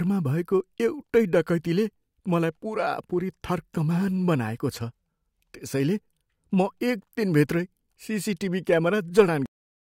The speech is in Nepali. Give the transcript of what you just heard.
भएको एउटै डकैतीले मलाई पुरापुरी थर्कमान बनाएको छ। त्यसैले म एक दिनभित्रै सिसिटिभी क्यामेरा जडान